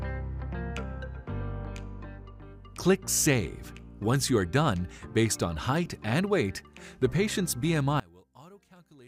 Click Save. Once you are done, based on height and weight, the patient's BMI will auto-calculate